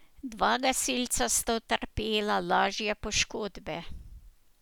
Dva gasilca sta utrpela lažje poškodbe.